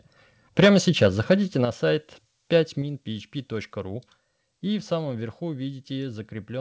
Прямо сейчас заходите на сайт 5minphp.ru и в самом верху видите закрепленную